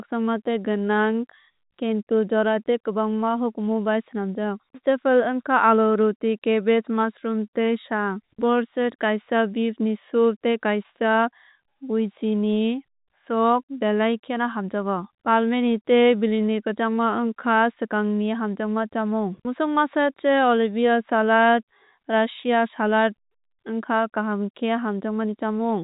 khakchangma tei gwnang kinto jora tei kwbangma hukumu bai swnamjak. Staple wngkha alu ruti cabbage mushroom tei sa. Borscht kaisa beef ni soup tei kaisa bhiji ni sok belai kheno hamjakgo. Pelmeni tei blini kwchangma wngkha swkangni hamjakma chamung. Musuk masa tei olivier salad russia salad wngkha kaham khe hamjakmani chamung.